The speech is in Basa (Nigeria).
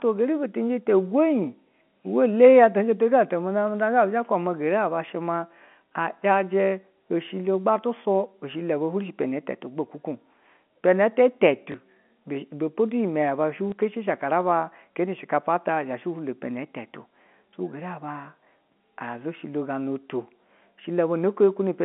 nageriya bu cinje te goyi ma leyi ya cinje gatu unguwa gabi zhe a kube maa geria aba shima a yajɛ oshilo tuswa o shilo aba huri pene itele ku ipene ete itelu ibbapo dunimeye aba keshiji shi akeraba ipene ete tu, so feriaba a za eshilo gana oholu eshilo ohuno geri bi